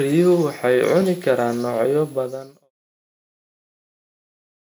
Riyuhu waxay cuni karaan noocyo badan oo calafka ah.